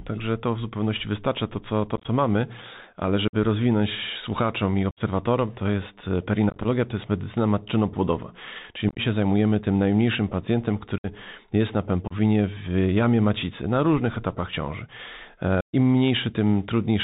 Także to w zupełności wystarcza to, co, to, co mamy, ale żeby rozwinąć słuchaczom i obserwatorom, to jest e, perinatologia, to jest medycyna matczyno-płodowa. Czyli my się zajmujemy tym najmniejszym pacjentem, który jest na pępowinie w jamie macicy, na różnych etapach ciąży. E, Im mniejszy, tym trudniejsza